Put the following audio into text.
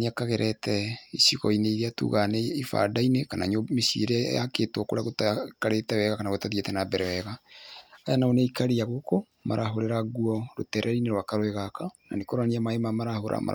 kagerete icigoinĩ iria tugaga nĩ ibanda-inĩ kana mĩciĩinĩ ĩrĩa yakĩtwo kũrĩa gũtaikarĩte wega kana kũrĩa gũtathiĩte na mbere wega. Aya nao nĩ aikari a gũkũ marahũrĩra nguo rũtereinĩ rwa karũi gaka na nĩkũronania maĩ maya marahũra